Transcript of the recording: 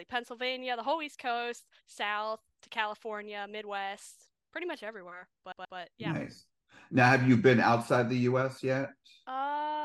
Pennsylvania, the whole East Coast, South to California, Midwest, pretty much everywhere. But yeah. Nice. Now, have you been outside the U.S. yet? Um,